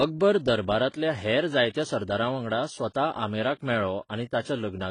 अकबर दरबारांतल्या हेर जायत्या सरदारांवांगडा स्वता आमेराक मेळ्ळो आनी ताच्या लग्नाकय